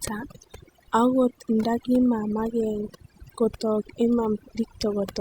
, akot nda kimamangee kotook Imam Dicko